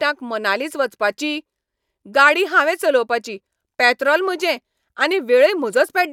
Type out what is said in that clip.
इश्टांक मनालीच वचपाची? गाडी हावें चलोवपाची, पॅत्रॉल म्हजें आनी वेळय म्हजोच पॅड्ड्यार.